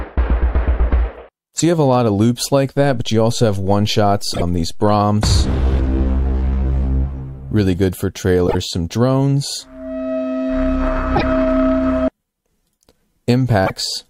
So you have a lot of loops like that, but you also have one-shots, um, these braams. Really good for trailers. Some drones. impacts,